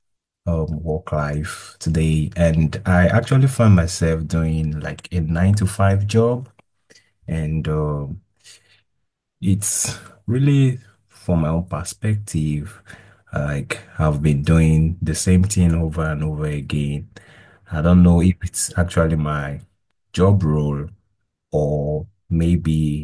um work life today, and I actually find myself doing like a nine to five job, and um, it's really from my own perspective, like I've been doing the same thing over and over again. I don't know if it's actually my job role or maybe